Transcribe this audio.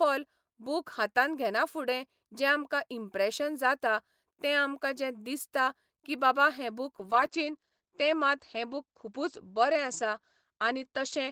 all book हातांत घेना फुडें जें आमकां इंम्प्रेशन जाता तें आमकां जें दिसता की बाबा हे बूक वाचीन ते मात हें बूक खूबुच बरें आसा आनी तशें